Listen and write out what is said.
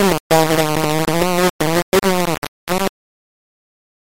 macagũraga maũndũ ma gwĩkenia kũringana na kĩrĩa